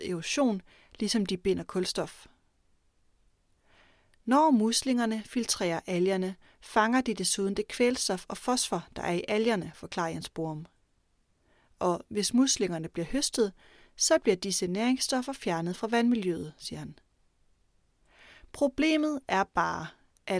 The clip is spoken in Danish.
erosion, ligesom de binder kulstof. Når muslingerne filtrerer algerne, fanger de desuden det kvælstof og fosfor, der er i algerne, forklarer Jens Borum. Og hvis muslingerne bliver høstet, så bliver disse næringsstoffer fjernet fra vandmiljøet, siger han. Problemet er bare,